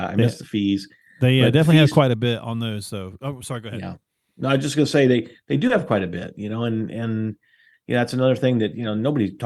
I missed the fees. They uh, definitely fees, have quite a bit on those. So, oh, sorry, go ahead. Yeah, no, I was just gonna say they they do have quite a bit, you know, and and yeah, that's another thing that you know nobody